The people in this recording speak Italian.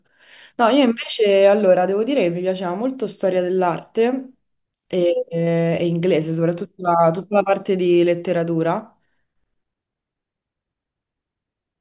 No, io invece, allora, devo dire che mi piaceva molto storia dell'arte e, e e inglese, soprattutto la- tutta la parte di letteratura.